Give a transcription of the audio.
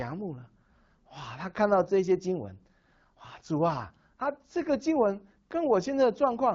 良木呢？”哇，他看到这些经文，哇，主啊，他这个经文跟我现在的状况